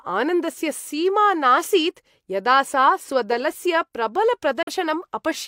आनन्दस्य सीमा नासीत् यदा सा स्वदलस्य प्रबलप्रदर्शनम् अपश्यत्।